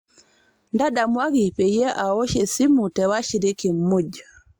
ntadamuaki peyie aosh esimu te washiriki muuj